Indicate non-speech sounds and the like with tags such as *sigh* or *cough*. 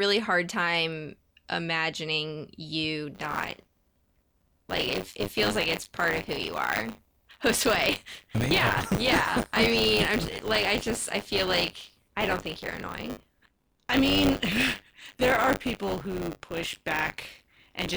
really hard time imagining you not like if it feels like it's part of who you are. Josue. I mean, yeah, yeah. *laughs* I mean, I'm just, like, I just, I feel like I don't think you're annoying. I mean, *laughs* there are people who push back and